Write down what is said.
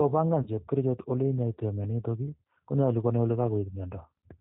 Asikopangan chepkerichot ele inyoitoi myonitok konyolu konai ele kakoit myondo